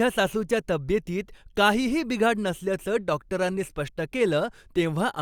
सासूच्या तब्येतीत काहीही बिघाड नसल्याचं डॉक्टरांनी स्पष्ट केलं तेव्हा